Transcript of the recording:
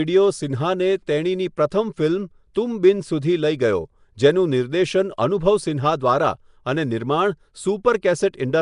video સિન્હાને તેણીની પ્રથમ ફિલ્મ 'તુમ બિન' સુધી લઈ ગયો, જેનું નિર્દેશન અનુભવ સિન્હા દ્વારા અને નિર્માણ સુપર કેસેટ